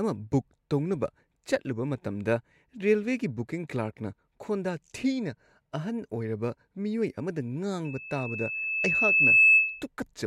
ꯑꯃ ꯕꯨꯛ ꯇꯧꯅꯕ ꯆꯠꯂꯨꯕ ꯃꯇꯝꯗ ꯔꯦꯜꯋꯦꯒꯤ ꯕꯨꯀꯤꯡ ꯀ꯭ꯂꯥꯔꯛꯅ ꯈꯣꯟꯗꯥ ꯊꯤꯅ ꯑꯍꯟ ꯑꯣꯏꯔꯕ ꯃꯤꯑꯣꯏ ꯑꯃꯗ ꯉꯥꯡꯕ ꯇꯥꯕꯗ ꯑꯩꯍꯥꯛꯅ ꯇꯨꯀꯠꯆꯕ